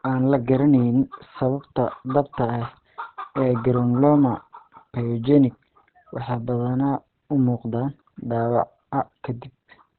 aan la garanayn sababta dhabta ah ee granuloma pyogenic, waxay badanaa u muuqdaan dhaawaca ka dib.